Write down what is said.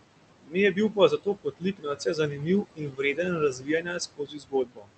Mi je pa bil zato kot lik nadvse zanimiv in vreden razvijanja skozi zgodbo.